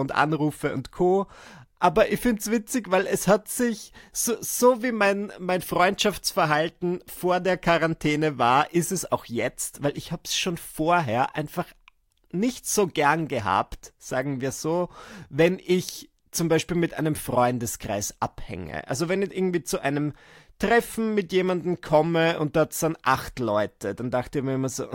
und Anrufe und Co. Aber ich finde es witzig, weil es hat sich, so, so wie mein, mein Freundschaftsverhalten vor der Quarantäne war, ist es auch jetzt, weil ich habe es schon vorher einfach nicht so gern gehabt, sagen wir so, wenn ich zum Beispiel mit einem Freundeskreis abhänge. Also wenn ich irgendwie zu einem Treffen mit jemandem komme und dort sind acht Leute, dann dachte ich mir immer so, oh,